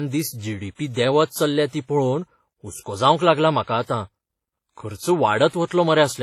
दीस जी.डी.पी. देंवत चल्ल्या ती पळोवन हुस्को जावंक लागला म्हाका आतां. खर्च वाडत वतलो मरे